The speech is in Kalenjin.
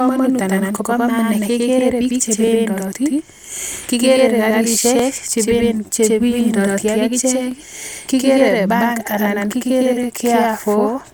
kamanut anan Koba maana kekere bik chebendi kikere karishek chebendati akichek kigerev bank anan kigere care for